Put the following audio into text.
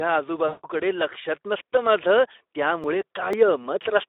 आजुबाजूकडे लक्षच नसतं माझं त्यामुळे कायमच रस्ता